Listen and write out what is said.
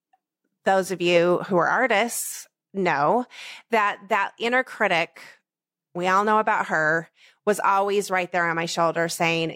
those of you who are artists know that that inner critic, we all know about her, was always right there on my shoulder saying,